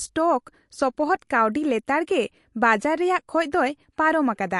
stock ᱥᱚᱯᱚᱦᱚᱫ ᱠᱟᱹᱣᱰᱤ ᱞᱮᱛᱟᱲᱜᱮ ᱵᱟᱡᱟᱨ ᱨᱮᱭᱟᱜ ᱠᱷᱚᱡ ᱫᱚᱭ ᱯᱟᱨᱚᱢ ᱟᱠᱟᱫᱟ